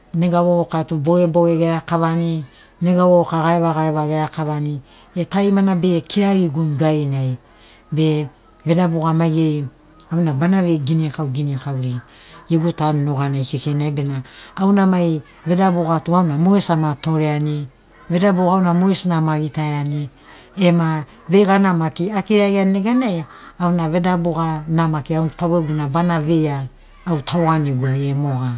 nega vovoka bogeboge erakavani nega vovoka gareva gareva erakavani e tarimana be kirariguni garinai be vedabuga maigeri auna bana vei ginikau ginikauri gegu tanu nuganai kekei nai bena auna mai vedabuga tu auna mogesi ama toreani vedabuga auna mogesina ama gitaiani ema veigana maki akiragiani neganai auna vedabuga na maki au taugegu na bana veia au tauanigu ai moga